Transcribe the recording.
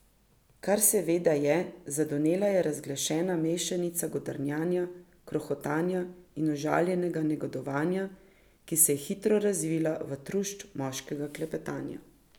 Kar seveda je, zadonela je razglašena mešanica godrnjanja, krohotanja in užaljenega negodovanja, ki se je hitro razvila v trušč moškega klepetanja.